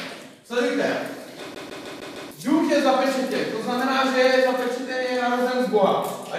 sledujte, duch je zapečetěn, to znamená, že je zapečetěn je narozen z Boha. A